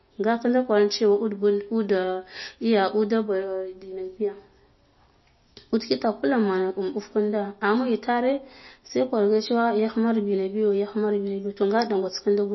nga kinda kwar cewa ud bo udu iya ude dinga biga ud kita kula man un buf kinda anna itare se kwarga cewa yaghiner, biyo ho gaghmere bi to nga ɗagwanta kinda